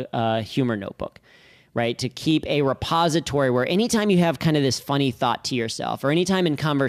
a humor notebook right? To keep a repository where anytime you have kind of this funny thought to yourself, or anytime in